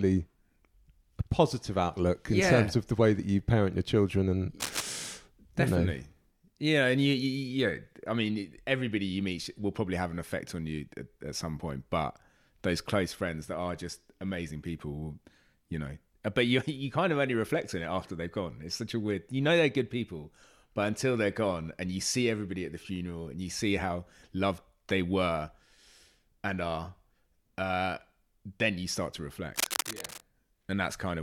positive outlook in yeah. terms of the way that you parent your children and Definitely. Yeah, and you, you, I mean, everybody you meet will probably have an effect on you at, at some point, but those close friends that are just amazing people, you know, uh, but you you kind of only reflect on it after they've gone. It's such a weird. You know they're good people, but until they're gone, and you see everybody at the funeral, and you see how loved they were, and are, uh, then you start to reflect. Yeah. And that's kind